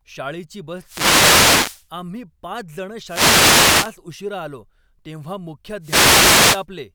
शाळेची बस चुकल्यावर आम्ही पाचजणं शाळेत एक तास उशिरा आलो तेव्हा मुख्याध्यापक संतापले.